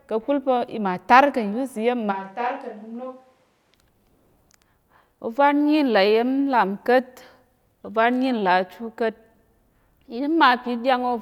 ka̱kul pa̱ mà tar kà̱n use iya̱m mà tar kà̱ nnəm inok. Ovan nyi nlà iya̱m làm ka̱t, ovan nyi nlà achu ka̱t. Í ma pa̱ í ɗyáng